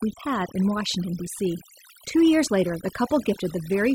we had in Washington, D.C.? Two years later, the couple gifted the very